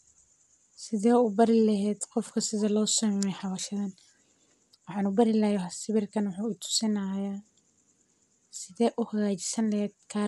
Sideed u bari lahayd qof sida loo sameeyo hawshan, waxaanu barilaa sawirta wuxuu u tusinaya side u hogaajisanleyd